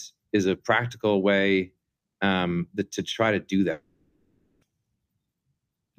is a practical way um, that, to try to do that